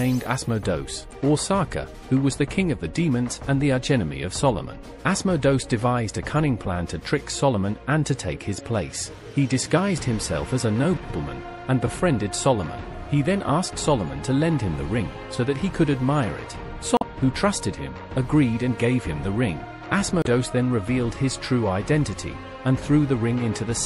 named Asmodeus, or Saka, who was the king of the demons and the archenemy of Solomon. Asmodeus devised a cunning plan to trick Solomon and to take his place. He disguised himself as a nobleman and befriended Solomon. He then asked Solomon to lend him the ring so that he could admire it. Solomon, who trusted him, agreed and gave him the ring. Asmodeus then revealed his true identity, and threw the ring into the